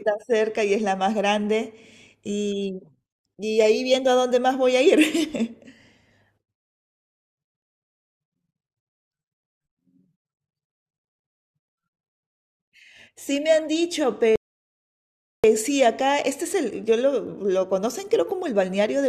cerca y es la más grande, y, y ahí viendo a dónde más voy a ir. Sí me han dicho, pero que sí, acá, este es el, yo lo, lo conocen creo como el balneario de